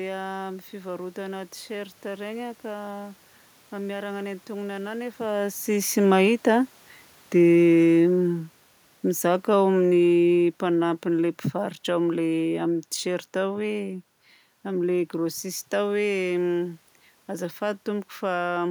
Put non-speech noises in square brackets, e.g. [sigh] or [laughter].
mandeha amina fivarotana tiserta regny aho ka [hesitation] miharagna ny antonona anahy nefa tsy- tsy mahita, dia [hesitation] mizaka ao amin'ny mpanampin'ilay mpivarotra amin'ilay, amin'ny tiserta ao hoe, amin'ilay grossiste ao hoe azafady tompoko fa